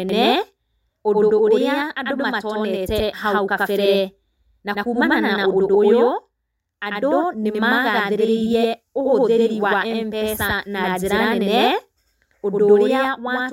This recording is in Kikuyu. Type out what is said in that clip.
kũnene, ũndũ ũrĩa andũ matonete hau gabere, na kumana na ũndũ ũyũ andũ nĩmagathĩrĩirie kũhũthĩra kwa Mpesa na njĩra nene, ũndũ ũrĩa